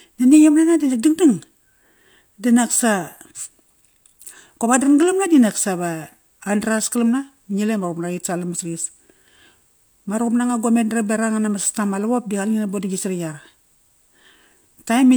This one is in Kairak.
nani ayom nana dinak dangdang, di naksa, qop andran galamna dinak sava andras Kalamana. Ba ngila i ama ruqup nara ritsal namat sarayas. Ma ruqup nanga gua metnaram beraqa ngan ama sasta ma lavap di qale ngi nan boda gi sariyar. Time